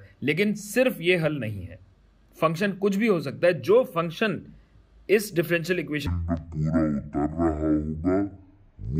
लेकिन सिर्फ ये हल नहीं है फंक्शन कुछ भी हो सकता है जो फंक्शन इस डिफरेंशियल इक्वेशन पर पूरा उतर रहा होगा